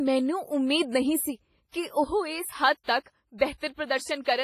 ਮੈਨੂੰ ਉਮੀਦ ਨਹੀਂ ਸੀ ਕੀ ਉਹ ਇਸ ਹੱਦ ਤੱਕ ਬਿਹਤਰ ਪ੍ਰਦਰਸ਼ਨ